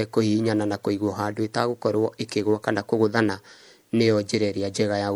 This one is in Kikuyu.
ĩtekũhihinyana na kũigwo handũ ĩtegũkorwo ĩkĩgwa kana kũgũthana nĩo njĩra ĩrĩa njega ya